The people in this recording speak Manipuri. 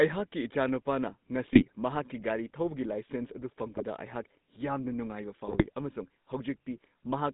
ꯑꯩꯍꯥꯛꯀꯤ ꯏꯆꯥꯅꯨꯄꯥꯅ ꯉꯁꯤ ꯃꯍꯥꯛꯀꯤ ꯒꯥꯔꯤ ꯊꯧꯕꯒꯤ ꯂꯥꯏꯁꯦꯟꯁ ꯑꯗꯨ ꯐꯪꯕꯗ ꯑꯩꯍꯥꯛ ꯌꯥꯝꯅ ꯅꯨꯡꯉꯥꯏꯕ ꯐꯥꯎꯋꯤ ꯑꯃꯁꯨꯡ ꯍꯧꯖꯤꯛꯇꯤ ꯃꯍꯥꯛ